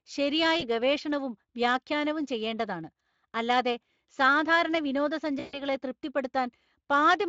ശരിയായി ഗവേഷണവും വ്യാഖ്യാനവും ചെയ്യേണ്ടതാണ്. അല്ലാതെ സാധാരണ വിനോദസഞ്ചാരികളെ തൃപ്തിപ്പെടുത്താന്‍